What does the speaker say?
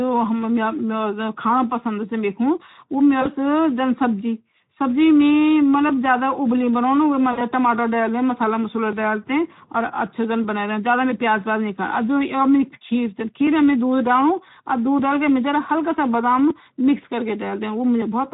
ची जन खानु पसंद ची मयाकू जन सब्जी ,सब्जी में मतलब ज्यादा बनूडु जन टमाटर और मसाला मुसला दलिते ाछु जन बने देन्दु और यो जन मेरी खीर ची खीर माँ जनन दूध डालदू और हल्का सा बादाम मिक्स करके दाल दू वो मुझे बहुत